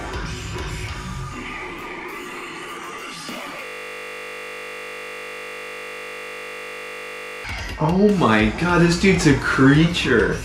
Oh my god, this dude's a creature.